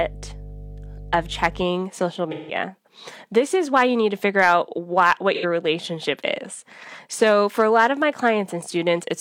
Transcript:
of checking social media. This is why you need to figure out what, what your relationship is. So, for a lot of my clients and students, it's